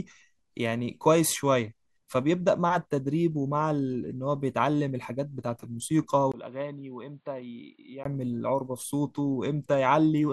يعني كويس شوية فبيبدأ مع التدريب ومع ال... ان هو بيتعلم الحاجات بتاعة الموسيقى والاغاني وامتى ي... يعمل عربة في صوته وامتى يعلي